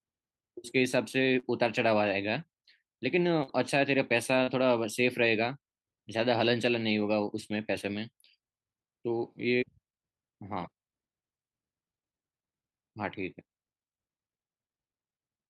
उसके हिसाब से उतार चढ़ाव आएगा लेकिन अच्छा है तेरा पैसा थोड़ा सेफ रहेगा ज्यादा हलन चलन नहीं होगा उसमें पैसे में तो ये हाँ हाँ ठीक है